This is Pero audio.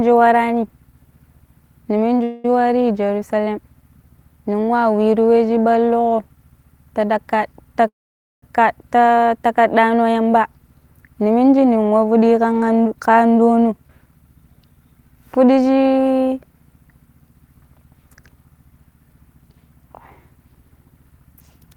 warani niminji wuri ii Jerusalem. ninwa wirui wei shi balluƙo tadaka-taka-ta-taƙada no Yamba, ni minji ni wafuddi ka ando ka ando no fuddi shi